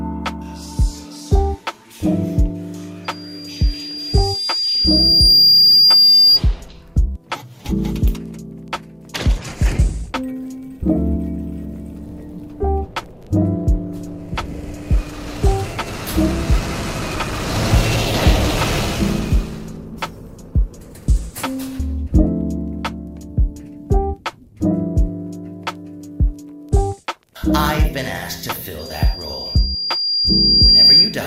I've been asked to fill that role you